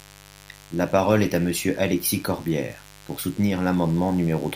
La parole est à Monsieur Alexis Corbière, pour soutenir l’amendement numéro